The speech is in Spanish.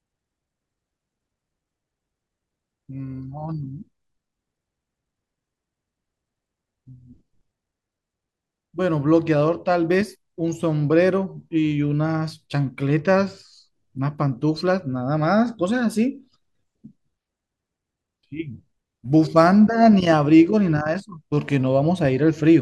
No, no. Bueno, bloqueador tal vez, un sombrero y unas chancletas, unas pantuflas, nada más, cosas así. Sí. Bufanda, ni abrigo, ni nada de eso, porque no vamos a ir al frío.